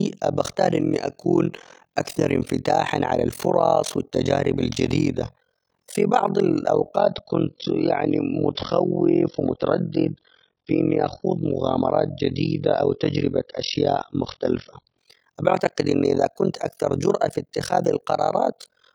بختار إني أكون أكثر انفتاحًا على الفرص ،والتجارب الجديدة ، في بعض الأوقات كنت يعني متخوف ،ومتردد في إني أخوض مغامرات جديدة ،أو تجربة أشياء مختلفة بأعتقد إني إذا كنت أكثر جرأة في إتخاذ القرارات